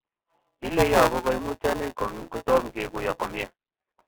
Ile yobu koimutioniton kotom kikuyo komie.